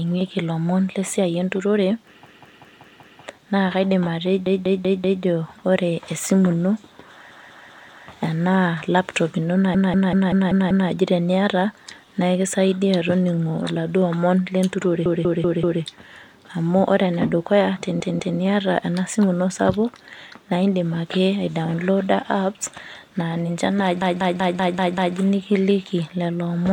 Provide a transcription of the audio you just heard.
naningieki masaa esiai enturore na kaidim atejo ore esimu ino anaa laptop ino teniata na ekisaidia toningo laduo omon tenturore amu ore enedukuya teniata enasimu ino sapuk, naindim ake I aidaonlooda ninche nai likiliki lolomon